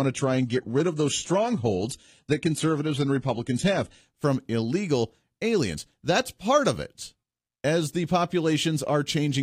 to try and get rid of those strongholds that conservatives and Republicans have from illegal aliens. That's part of it as the populations are changing